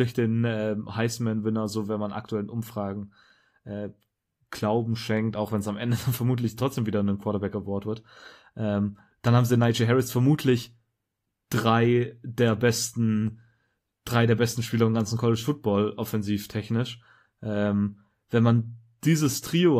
den äh, Heisman-Winner, so wenn man aktuellen Umfragen äh, Glauben schenkt, auch wenn es am Ende dann vermutlich trotzdem wieder ein Quarterback-Award wird. Ähm, dann haben sie Nigel Harris vermutlich drei der besten, drei der besten Spieler im ganzen College Football, offensiv technisch. Ähm, wenn man dieses Trio